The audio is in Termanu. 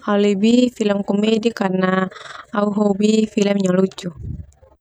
Au lebih film komedi karna au hobi film yang lucu.